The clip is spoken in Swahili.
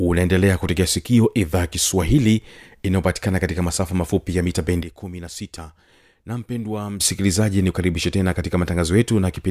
unaendelea kutegea sikio idhaa kiswahili inayopatikana katika masafa mafupi ya mita bendi 16 na mpendwa msikilizaji nikukaribishe tena katika matangazo yetu na kipindi